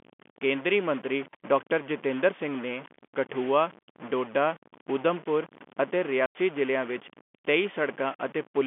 ਕੇਂਦਰੀ ਮੰਤਰੀ ਡਾਕਟਰ ਜਿਤੇਂਦਰ ਸਿੰਘ ਨੇ ਕਠੂਆ, ਡੋਡਾ, ਊਧਮਪੁਰ ਅਤੇ ਰਿਆਸੀ ਜ਼ਿਲ੍ਹਿਆਂ ਵਿੱਚ ਤੇਈ ਸੜਕਾਂ ਅਤੇ